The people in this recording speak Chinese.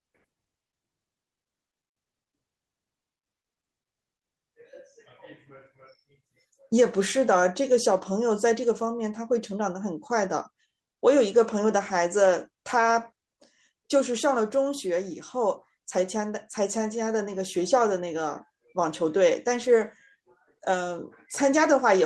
也不是的，这个小朋友在这个方面他会成长的很快的。我有一个朋友的孩子，他就是上了中学以后才参的，才参加的那个学校的那个网球队，但是，呃，参加的话也